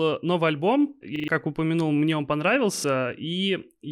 э, новый альбом, я, как упомянул, мне он понравился, и